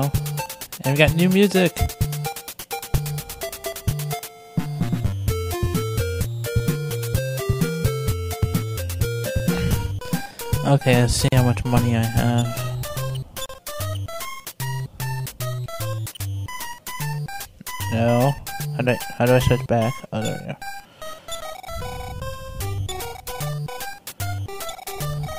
And we got new music! Okay, let's see how much money I have. No. How do I, how do I switch back? Oh, there we go.